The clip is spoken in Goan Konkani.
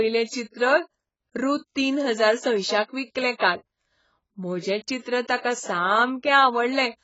पयलें चित्र रु. तीन हजार सयशांक विकलें काल. म्हजें चित्र ताका सामकें आवडलें